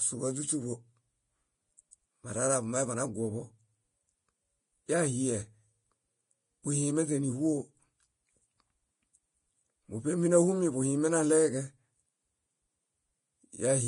nasu báźuśuḃo, baraḃo mañaḃanaguoḃo. Yahie, buhimeźe níĥuo. Muṗe múnahumi buhimenaɭeġe. Yahie,